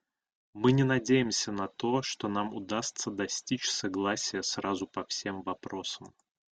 Мы не надеемся на то, что нам удастся достичь согласия сразу по всем вопросам.